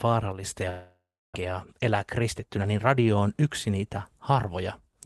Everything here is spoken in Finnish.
vaarallista ja vaikeaa elää kristittynä, niin radio on yksi niitä harvoja